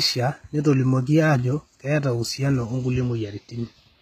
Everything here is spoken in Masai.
netolimuoki aajo keeta uusiano onkulie moyiaritin.